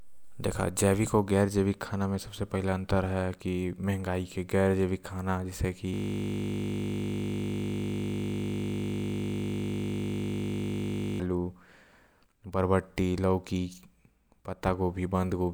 जैविक आऊ गैर जैविक खाना म पहिला अंतर हैव की मंहगाई के जैसे की बरबट्टी, लौकी, पत्तागोभी, गांठगोभी।